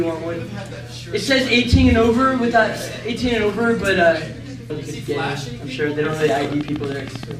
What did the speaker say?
want one. It says 18 and over without 18 and over, but uh, you can get I'm sure they don't really ID people there.